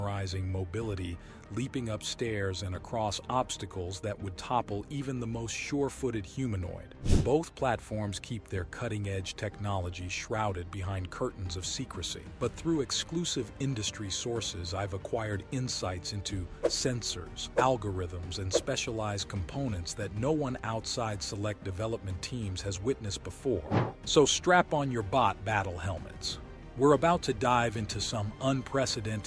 mesmerizing mobility, leaping up stairs and across obstacles that would topple even the most sure-footed humanoid. Both platforms keep their cutting-edge technology shrouded behind curtains of secrecy, but through exclusive industry sources I've acquired insights into sensors, algorithms, and specialized components that no one outside outside select development teams has witnessed before, so strap on your bot battle helmets. We're about to dive into some unprecedented